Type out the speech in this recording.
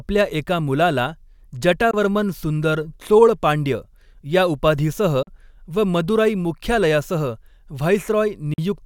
आपल्या एका मुलाला जटावर्मन सुंदर चोळ पांड्य या उपाधीसह व मदुराई मुख्यालयासह व्हाईसरॉय नियुक्त